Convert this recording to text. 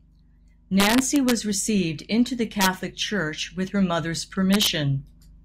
Nancy was received into the Catholic Church with her mother's permission.